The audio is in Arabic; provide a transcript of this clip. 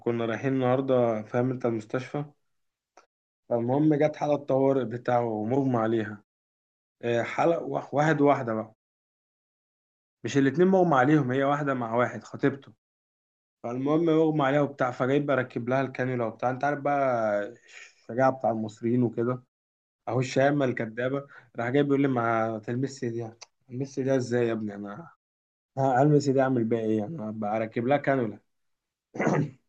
كنا رايحين النهاردة فاهم انت المستشفى فالمهم جت حالة طوارئ بتاعه ومغمى عليها آه، حلقة وا- واحد واحدة بقى مش الاتنين مغمى عليهم هي واحدة مع واحد خطيبته فالمهم مغمى عليها وبتاع فجاي بركب لها الكانيولا وبتاع انت عارف بقى الشجاعة بتاع المصريين وكده اهو الشهامة الكدابة راح جاي بيقول لي ما تلمس دي تلمس دي ازاي يا ابني انا ه- هلمس دي اعمل بيها ايه انا بركب لها كانيولا